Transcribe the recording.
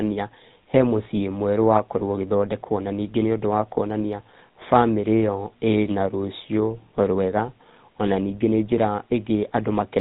kuonania, he mũciĩ mwerũ wakorwo ũgĩthondekwo. Na ningĩ nĩ ũndũ wa kuonania bamĩrĩ ĩyo ĩna rũciũ rwega, ona ningĩ nĩ njĩra ĩngĩ andũ